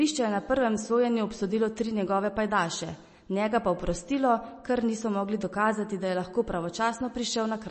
Sodišče je na prvem sojenju obsodilo tri njegove pajdaše, njega pa oprostilo, ker niso mogli dokazati, da je lahko pravočasno prišel na